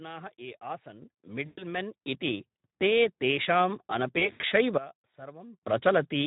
जनाः ये आसन् मिड्ल्मेन् इति ते तेषाम् अनपेक्षैव सर्वं प्रचलति